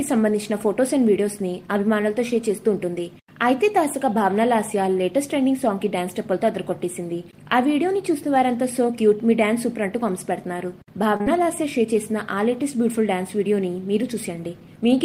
కి సంబంధించిన photos and videos ని అభిమానులతో షేర్ చేస్తూ ఉంటుంది అయితే తాసక Bhavana Lasya latest trending song కి డాన్స్ స్టెప్పులతో అదరకొట్టేసింది ఆ వీడియోని చూసిన వారంతా సో క్యూట్ మీ డాన్స్ సూపర్ అంటూ కామెంట్స్ పెడుతున్నారు భావన లాసియా షేర్ చేసిన ఆ లేటెస్ట్ బ్యూటిఫుల్ డాన్స్ వీడియోని మీరు చూసేయండి మీకు